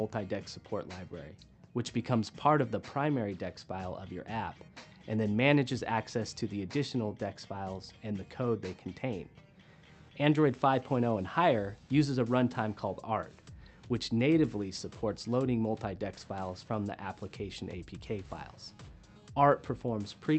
multi-dex support library, which becomes part of the primary DEX file of your app, and then manages access to the additional DEX files and the code they contain. Android 5.0 and higher uses a runtime called ART, which natively supports loading multi-dex files from the application APK files. ART performs